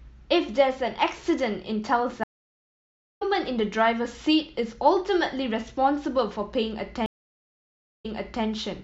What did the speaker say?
if there's an accident in Tesla human in the driver's seat is ultimately responsible for paying attention